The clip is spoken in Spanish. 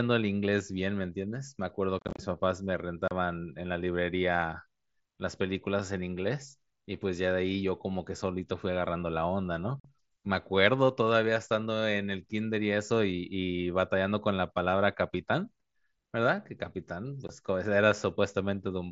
el inglés bien, ¿me entiendes? Me acuerdo que mis papás me rentaban en la librería las películas en inglés y pues ya de ahí yo como que solito fui agarrando la onda, ¿no? Me acuerdo todavía estando en el kinder y eso y, y batallando con la palabra capitán. ¿verdad? Que capitán, pues co- era supuestamente de un